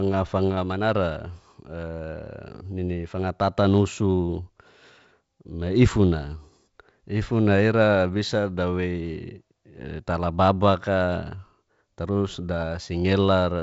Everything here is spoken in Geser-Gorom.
nini fanga tata nusu me ifun'a ifuna ira bisa dawei talababak'a, tarus dasingelar